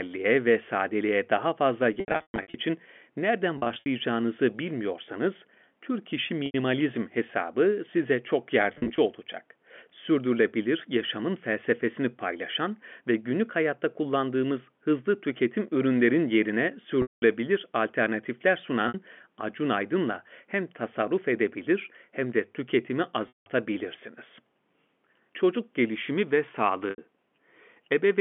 ve sadeliğe daha fazla yer açmak için nereden başlayacağınızı bilmiyorsanız, Türk İşi Minimalizm hesabı size çok yardımcı olacak. Sürdürülebilir yaşamın felsefesini paylaşan ve günlük hayatta kullandığımız hızlı tüketim ürünlerin yerine sürdürülebilir alternatifler sunan Acun Aydın'la hem tasarruf edebilir hem de tüketimi azaltabilirsiniz. Çocuk gelişimi ve sağlığı